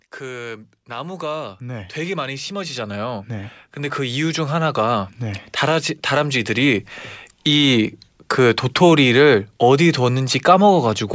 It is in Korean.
그 나무가 네. 되게 많이 심어지잖아요. 네. 근데 그 이유 중 하나가 네. 다람쥐, 다람쥐들이 이 그 도토리를 어디 뒀는지 까먹어가지고